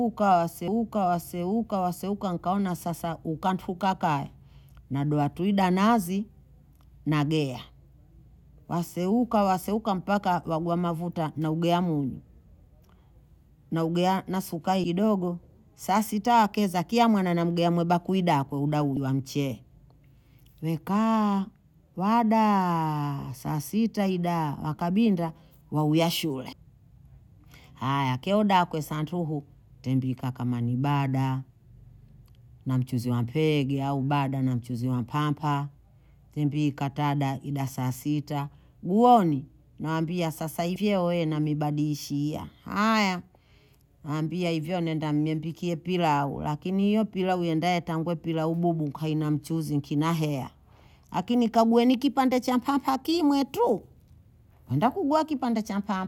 uka, wase uka, wase uka, wase uka. Nkawona sasa uka nfukakaye. Na doa tuida nazi. Na gea. Wase uka, wase uka mpaka waguwa mavuta. Na ugea munu. Na ugea nasuka ikidogo. Sasita wakeza kia mwana na ugea mwe bakuida kwe uda uji wamchie. Wekaaa wadaaa. Sasita ida. Wakabinda wawuyashule. Haya kia uda kwe Santuhu. Ntembika kama nibada. Namchuzi wanpegia Ubada namchuzi wanpampa. Ntembika tada ida sasita. Nguoni. Nwambia sasa ifyewe na mibadishia. Haya nambia ifyewe nenda miembikie pilawu. Lakini yopilawu yenda etangwe pilawu mbubu kainamchuzi nkina hera. Lakini kabweni kipande champa hapa kii mwetu. Wanda kugwa kipande champa hapa.